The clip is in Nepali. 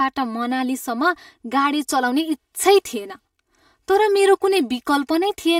मनालीसम्म गाडी चलाउने इच्छै थिएन, तर मेरो कुनै विकल्प नै थिएन।